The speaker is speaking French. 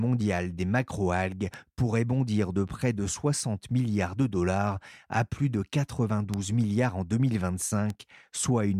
mondial des macroalgues pourrait bondir de près de 60 milliards de dollars à plus de 92 milliards en 2025, soit une